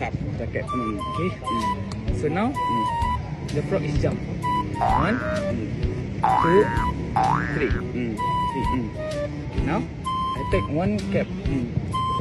cap, ada cap. Mm. Okay. Mm. So now, mm, the frog is jump. One, two, three. Three. Now, I take one cap.